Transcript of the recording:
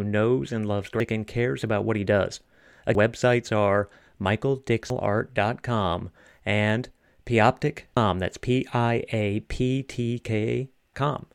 knows and loves great music and cares about what he does. Again, websites are michaeldixonvinylart.com and peoptic.com. That's P I A P T K.com.